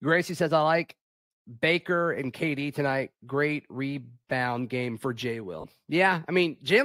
Gracie says, I like Baker and KD tonight. Great rebound game for Jay Will. Yeah, I mean, Jaylin